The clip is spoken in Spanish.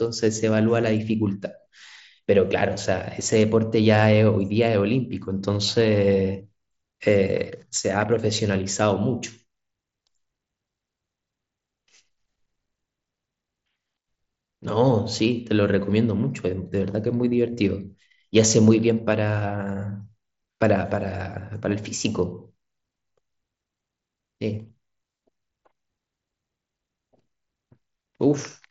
entonces se evalúa la dificultad. Pero claro, o sea, ese deporte ya es- hoy día es olímpico, entonces eh, se ha profesionalizado mucho. No, sí, te lo recomiendo mucho, es- de verdad que es muy divertido y hace muy bien para, para, para, para el físico. eh. Uf,